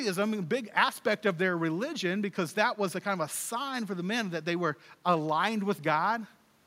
Judaism, a big aspect of their religion, because that was a kind of a sign for the men that they were aligned with God,